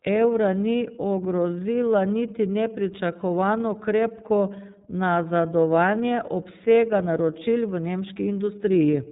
Evra ni ogrozila niti nepričakovano krepko nazadovanje obsega naročil v nemški industriji.